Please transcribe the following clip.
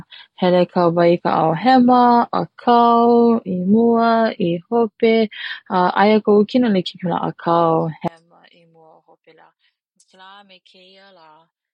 hele ka wai i ka 'ao'ao hema, 'akau, i mua, i hope, a aia ko'u kino e like me kela 'akau, hema,i mua hope la kela me keia la